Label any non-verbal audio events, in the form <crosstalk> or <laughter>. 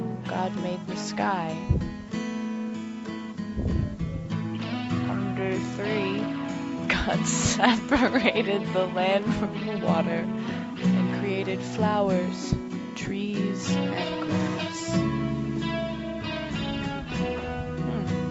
God made the sky. On day three, God <laughs> separated the land from the water and created flowers, trees,